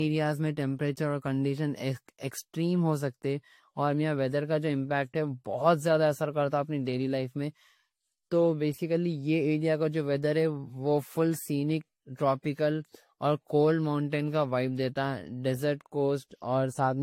ایریاز میں ٹیمپریچر اور کنڈیشن ایکسٹریم ہو سکتے اور ویڈر کا جو امپیکٹ ہے بہت زیادہ اثر کرتا اپنی ڈیلی لائف میں۔ تو بسیکلی یہاں کا جو ویڈر ہے وہ فل سین ہے، ٹروپیکل اور کولڈ مانٹین کا وائب دیتا، ڈیزرٹ، کوسٹ اور ساتھ